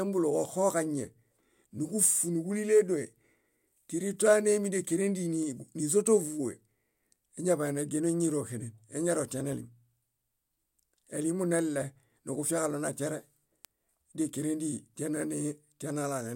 Múġuñamboloġoxoġañie núġuffuniġulileedoe, tíritoanemidekerẽdii nízoto vúe, eñaḃaan egieno eñiroxeden. Eñarotianelim, elimonelle. Nuġufiaġaɭo natiare, dékerẽdii tíananee, tiarenalalenarẽe.